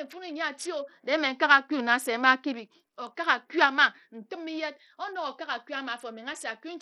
mfuni anyi ati õ de mme nkak aku ma se ma akibik okak aku ama neim yid onok okak aku ama afor omrngha se aku